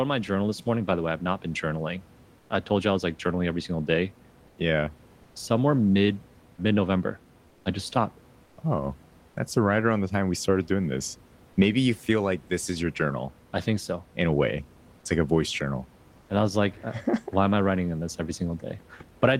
my journal this morning. By the way, I've not been journaling. I told you I was like journaling every single day. Yeah. Somewhere mid mid November, I just stopped. Oh, that's right around the time we started doing this. Maybe you feel like this is your journal. I think so. In a way, it's like a voice journal. And I was like, uh, why am I writing in this every single day? But I